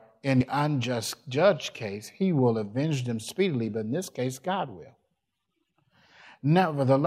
in the unjust judge case, he will avenge them speedily, but in this case, God will. Nevertheless,